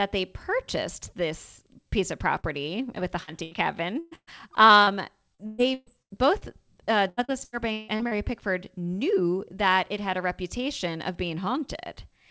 that they purchased this piece of property with the hunting cabin, um, they both uh, Douglas Fairbanks and Mary Pickford knew that it had a reputation of being haunted.